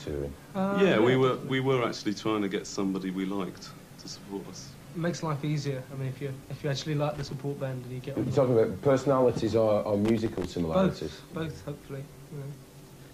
touring? Uh, yeah, we were we were actually trying to get somebody we liked to support us. It makes life easier. I mean, if you if you actually like the support band and you get. You're talking about personalities or, or musical similarities. Both, both hopefully. Yeah.